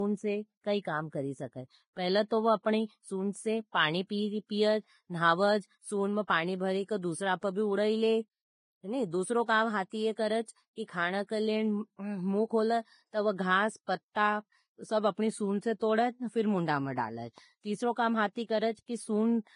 से काई काम करी सके। पहला ता वो अपनी सूंड से पानी पेवज, नहावज, सूंड में पानी भरी, तो दूसरा प भी उडईले। दूसरो काम हाथी ये करेज, कि खाना के लिए, मुख खोले, तो वो घास, पत्ता, सब अपनी सूंड से तोड़ेज, फिर मुंदा में डालेज। तीसरो काम हाथी करेज, कि सूंड